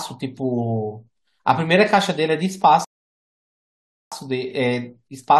tipo, a primeira caixa dele é de espaço, de, é, espaço